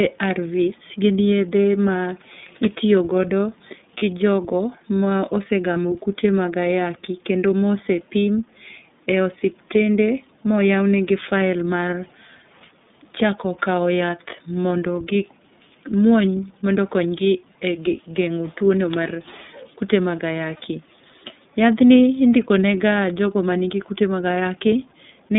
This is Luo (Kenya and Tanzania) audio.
ARV. Gin yiedhe ma itiyo godo gi jogo ma osegamo kute mag ayaki, kendo ma osepim e osiptende, ma oyau negi file mar chako kao yath mondo gi muony, mondo okongi e gengó two no mar kute mag ayaki. Yadhni indiko nega jogo ma nigi kute mag ayaki, ni